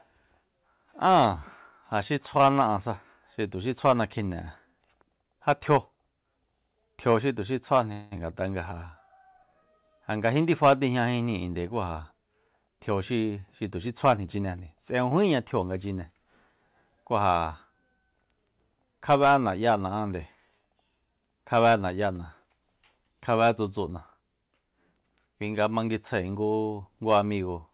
Áa ja xi tsjuana áansa xi tuxi tsjuana kjine'a ja tjio tjio xi tuxi tsjuana ngat'a nga ja- ja ngajín ndifa tijñajinjninde ku ja tjio xi tuxi tsjuajni chinejni s'ejujíña tjio nga chine kú ja kjabe na'ya'na áande- kjabe na'ya'na kjabe tsutsun'a kui nga manguitsjae ngu amigo